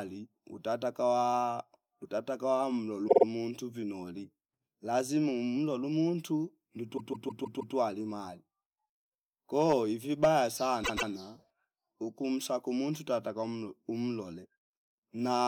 mali utata kaw uatata kawa mlolu muntu vinoli lazima ummlu mlo lumuntu ndutwa walimali ko ivibaya sana uku msako muntu tata kwa umlo- umlole na